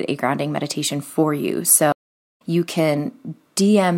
a grounding meditation for you. So you can DM